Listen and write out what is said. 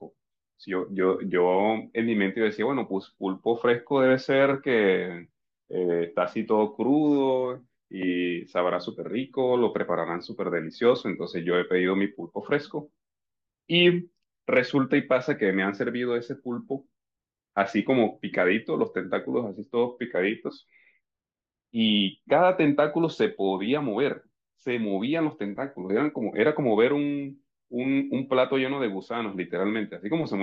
Si Yo, yo, yo en mi mente yo decía, bueno, pues pulpo fresco debe ser que eh, está así todo crudo y sabrá súper rico, lo prepararán súper delicioso. Entonces yo he pedido mi pulpo fresco y resulta y pasa que me han servido ese pulpo así como picadito, los tentáculos así todos picaditos y cada tentáculo se podía mover, se movían los tentáculos, eran como, era como ver un, un, un plato lleno de gusanos, literalmente, así como se